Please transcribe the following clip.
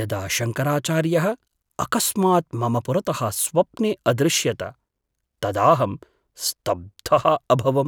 यदा शङ्कराचार्यः अकस्मात् मम पुरतः स्वप्ने अदृश्यत तदाहं स्तब्धः अभवम्।